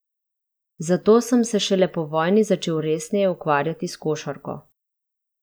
Zato sem se šele po vojni začel resneje ukvarjati s košarko.